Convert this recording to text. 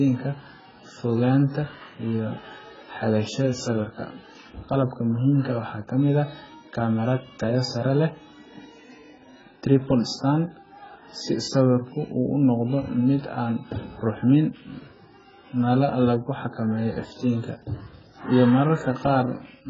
iftinka fogaanta iyo xagashada sawrika qalabka muhim ka ah waxaa kamid ah kamerad taya leh si sawirku unoqon mid aan ruxmin nala lagu xakameeyo iyo mararka qaar